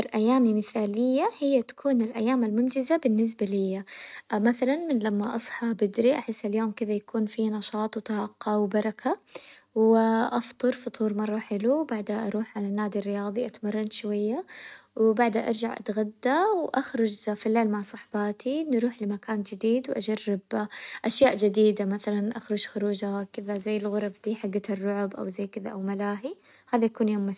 أيامي مثالية هي تكون الأيام المنجزة بالنسبة لي، مثلاً من لما أصحى بدري أحس اليوم كذا يكون فيه نشاط وطاقة وبركة، وأفطر فطور مرة حلو وبعدها أروح على نادي رياضي أتمرن شوية وبعدها أرجع أتغدا وأخرج في الليل مع صحباتي، نروح لمكان جديد وأجرب أشياء جديدة مثلاً أخرج خروجة كدة زي الغرف حقت الرعب كذا أو ملاهي هذا يكون